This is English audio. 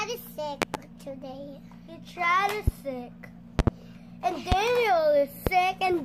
is sick today. Chad is sick. And Daniel is sick and